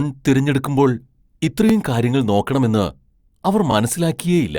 തിരഞ്ഞെടുക്കുമ്പോൾ ഇത്രയും കാര്യങ്ങൾ നോക്കണമെന്ന് അവർ മനസ്സിലാക്കിയേയില്ല!